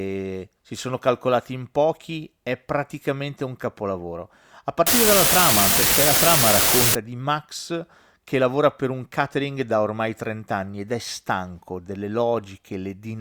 che si sono calcolati in pochi è praticamente un capolavoro a partire dalla trama, perché la trama racconta di Max che lavora per un catering da ormai 30 anni ed è stanco delle logiche, le